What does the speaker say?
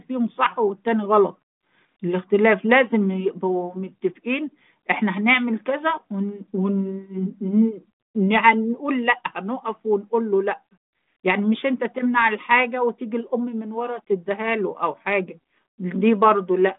فيهم صح والتاني غلط الاختلاف لازم يبقوا متفقين احنا هنعمل كذا ونقول لا هنقف ونقول له لا يعني مش انت تمنع الحاجة وتيجي الأم من ورا تديها له أو حاجة دي برضو لا